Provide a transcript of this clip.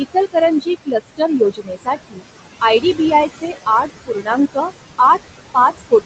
Ichalkaranji cluster योजनेसाठी आयडीबीआयचे आठ पूर्णांक आठ पाच कोटींचे